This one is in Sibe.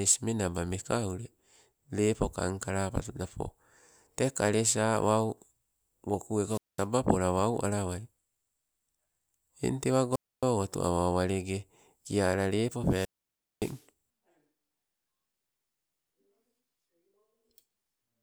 menaba meka ule, lepo kangkalapatu napo, tee kalesa wau woku taba pola wau alwai, eng tewa awa owatu awa o o walege kiala lepo